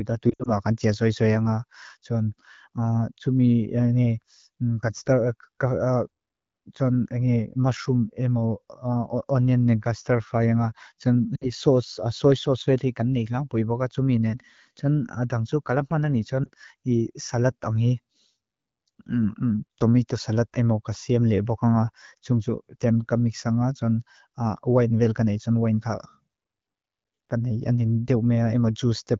puta duilumakantia zoi zoianga zumi nene. Katsutrga, zun nene, mashroom emo onion nene, katsutrga faianga zun sos, sos, sos, sos, fir hir kanenik lang pui bogat zumi nene zun nga dangziu kalapanda nitsun hir salat ang hir tomitua salat emo kasiama nene. Bogat zun zun zun jam kanik sangha zun oain velgane zun oain karr ban nene, endeom ea emo juice te